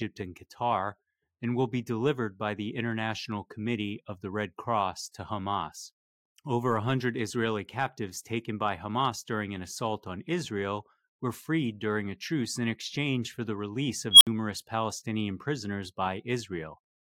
and Qatar and will be delivered by the International Committee of the Red Cross to Hamas. Over 100 Israeli captives taken by Hamas during an assault on Israel were freed during a truce in exchange for the release of numerous Palestinian prisoners by Israel.